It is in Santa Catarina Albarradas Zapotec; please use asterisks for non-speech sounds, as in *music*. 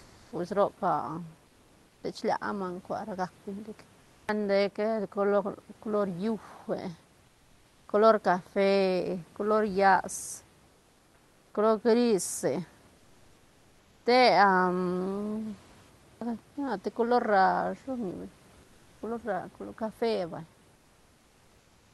pues roc *hesitation* dei shilia manga cua la gac beñ rec, ra ndec eh color- color llue, color cafe, color llas, color grise te *hesitation* la gac ah te color shi lo rni beñ color color cafe vay